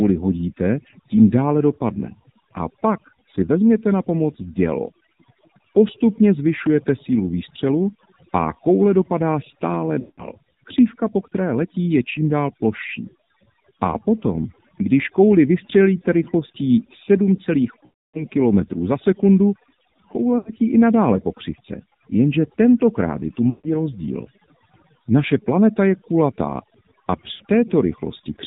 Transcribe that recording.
hodíte, tím dále dopadne. A pak si vezměte na pomoc dělo. Postupně zvyšujete sílu výstřelu a koule dopadá stále dál. Křivka po které letí, je čím dál plošší. A potom, když kouli vystřelíte rychlostí 7,8 km za sekundu, Koule letí i nadále po křivce, jenže tentokrát je tu malý rozdíl. Naše planeta je kulatá a při této rychlosti